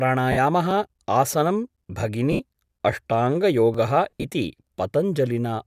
प्राणायामः आसनं भगिनि अष्टाङ्गयोगः इति पतञ्जलिना